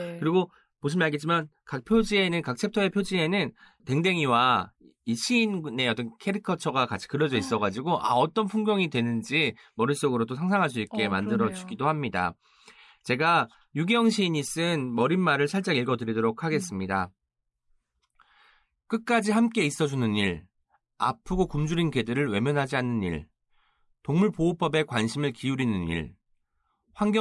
네. 그리고 보시면 알겠지만 각 표지에는 각 챕터의 표지에는 댕댕이와 이 시인의 어떤 캐리커처가 같이 그려져 있어가지고 아 어떤 풍경이 되는지 머릿속으로 또 상상할 수 있게 어, 만들어 주기도 합니다. 제가 유경 시인이 쓴 머릿말을 살짝 읽어드리도록 하겠습니다. 끝까지 함께 있어주는 일, 아프고 굶주린 개들을 외면하지 않는 일, 동물보호법에 관심을 기울이는 일, 환경을